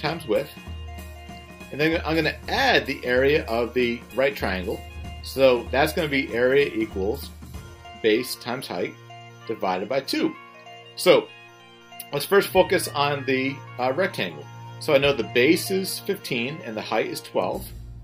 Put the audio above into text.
times width. And then I'm gonna add the area of the right triangle. So that's gonna be area equals base times height divided by two. So let's first focus on the uh, rectangle. So I know the base is 15 and the height is 12.